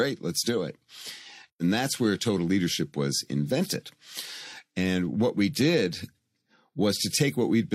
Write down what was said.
great, let's do it. And that's where total leadership was invented. And what we did was to take what we'd